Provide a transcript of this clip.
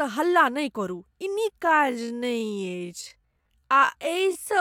हल्ला नहि करू, ई नीक काज नहि अछि आ एहिसँ